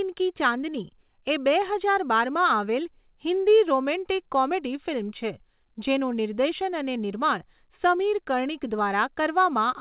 કી ચાંદની એ બે હજાર બારમાં આવેલ હિન્દી રોમેન્ટિક કોમેડી ફિલ્મ છે જેનું નિર્દેશન અને નિર્માણ સમીર કર્ણિક દ્વારા કરવામાં